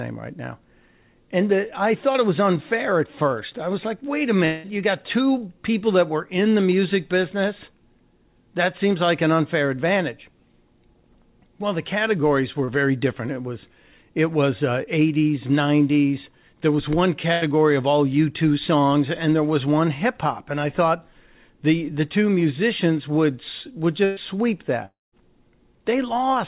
name right now. And the, I thought it was unfair at first. I was like, wait a minute, you got two people that were in the music business? That seems like an unfair advantage. Well, the categories were very different. It was it was uh, 80s, 90s. There was one category of all U2 songs, and there was one hip hop. And I thought the the two musicians would would just sweep that. They lost.